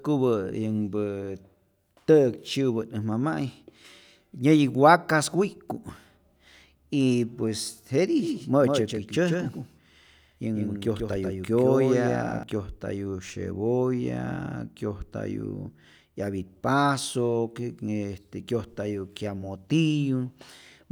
mpäjkupä yänhpä tä'ak tzyi'upä't äj mama'i nyäyi wakas wi'k'ku', y pues jetij mä'tzyäki tzyäjku, yänhpä kyojtayu kyoya'aa, kyojtayu syepoy, kyojtayu 'yapit psok y este, kyojtayu kyamotiyu,